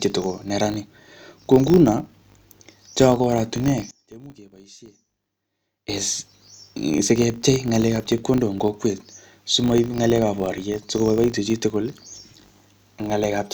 chetiko neranik. Ko nguno, cho ko oratunwek che imuch keboisie um sikepchei ng'alekap chepkondok eng kokwet. Simaip ng'alekap boryet, sikoboiboitu chi tugul eng ng'alekap